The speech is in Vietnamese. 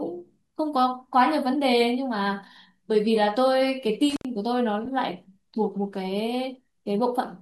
cũng không có quá nhiều vấn đề nhưng mà bởi vì là tôi cái team của tôi nó lại thuộc một cái cái bộ phận